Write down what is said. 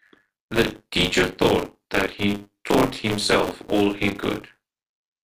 The teacher thought that he'd taught himself all he could.